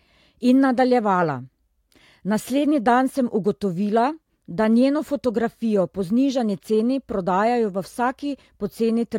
In nadaljevala: ''Naslednji dan sem ugotovila, da njeno fotografijo po znižani ceni prodajajo v vsaki poceni